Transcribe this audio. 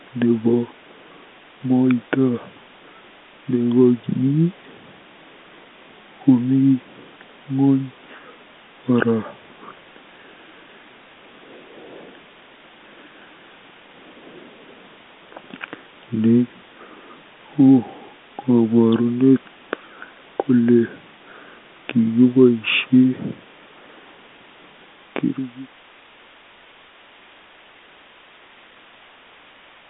nebo moita nekokii komi ng'ony kora. Ni ko koborunet kole kikiboisie kirkit nemi ng'ony